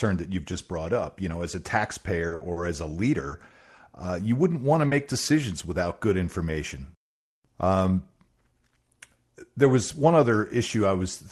that you've just brought up. You know, as a taxpayer or as a leader, uh, you wouldn't want to make decisions without good information. Um, there was one other issue I was